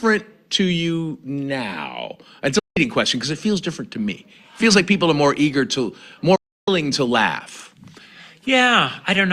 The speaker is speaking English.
to you now? It's a leading question because it feels different to me. It feels like people are more eager to, more willing to laugh. Yeah, I don't